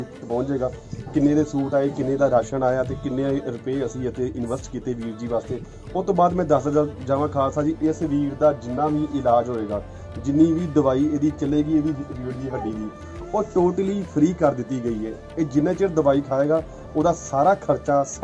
ਪਹੁੰਚ ਜਾਏਗਾ ਕਿੰਨੇ ਦੇ ਸੂਟ ਆਏ ਕਿੰਨੇ ਦਾ ਰਾਸ਼ਨ ਆਇਆ ਤੇ ਕਿੰਨੇ ਰੁਪਏ ਅਸੀਂ ਇੱਥੇ ਇਨਵੈਸਟ ਕੀਤੇ ਵੀਰ ਜੀ ਵਾਸਤੇ ਉਸ ਤੋਂ ਬਾਅਦ ਮੈਂ ਦੱਸ ਜਾਵਾਂ ਖਾਲਸਾ ਜੀ ਇਸ ਵੀਰ ਦਾ ਜਿੰਨਾ ਵੀ ਇਲਾਜ ਹੋਏਗਾ ਜਿੰਨੀ ਵੀ ਦਵਾਈ ਇਹਦੀ ਚੱਲੇਗੀ ਇਹਦੀ ਰੀੜ ਦੀ ਹੱਡੀ ਦੀ ਉਹ ਟੋਟਲੀ ਫ੍ਰੀ ਕਰ ਦਿੱਤੀ ਗਈ ਹੈ ਇਹ ਜਿੰਨੇ ਚਿਰ ਦਵਾਈ ਖਾਏਗਾ ਉਹਦਾ ਸਾਰਾ ਖਰਚਾ